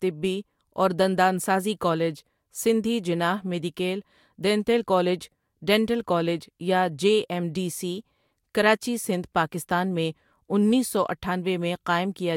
طبی اور دندان سازی college Sindhi Jinnah medical dental college dental college یا J M D C ,Karachi, Sindh Pakistan میں انیس سو اٹھانوے میں قائم کیا